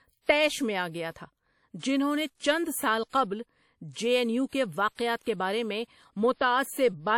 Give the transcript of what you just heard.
طیش میں آ گیا تھا جنہوں نے چند سال قبل جے این یو کے واقعات کے بارے میں متعصبانہ